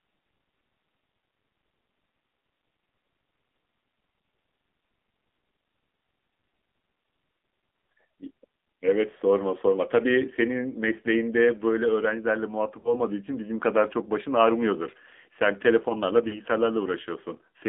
Evet sorma sorma. Tabii senin mesleğinde böyle öğrencilerle muhatap olmadığı için bizim kadar çok başın ağrımıyordur. Sen telefonlarla, bilgisayarlarla uğraşıyorsun. Senin